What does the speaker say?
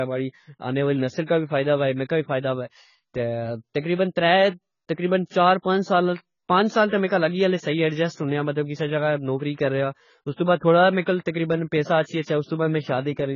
ماڑی آنے والی نسل کا وی فائدہ وہ ماڑا وی فائدا وہہ تقریبن ترہ تقریبن چار پنج سال نال پنج سال تہ مکہ لگ ای لہ مطلب کسہ جگہ ایڈجسٹ ہون لگہ نوکرنیو استو بعد تھوڑا جا پیسا اچھی گچھہ استو بعد میں شادی کری